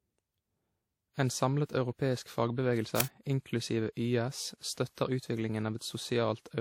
En samlet europeisk fagbevegelse, inklusive YS, støtter utviklingen av et sosialt